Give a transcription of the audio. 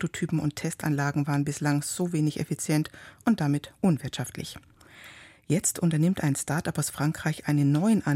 Prototypen und Testanlagen waren bislang so wenig effizient und damit unwirtschaftlich. Jetzt unternimmt ein Start-up aus Frankreich einen neuen